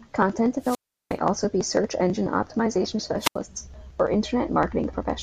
Content also be search engine optimization specialists, or Internet marketing professionals.